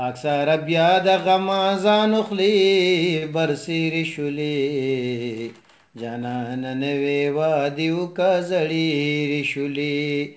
خاک سره بیا د غمازان خلی برسیرې شولې جانان نوې وادیو کا زړې هېرې شولې